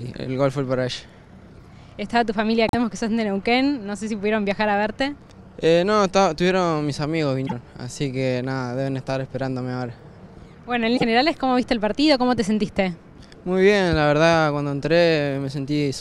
el gol fue para ella. ¿Estaba tu familia Sabemos que sos de Neuquén, no sé si pudieron viajar a verte. Eh, no, tuvieron mis amigos, vinieron, así que nada, deben estar esperándome ahora. Bueno, en generales, ¿cómo viste el partido? ¿Cómo te sentiste? Muy bien, la verdad, cuando entré me sentí